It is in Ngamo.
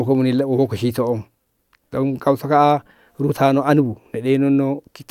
moka moni lokaci to dan kauso kaa'a rutano andi bu ni ɗeinonno ki ton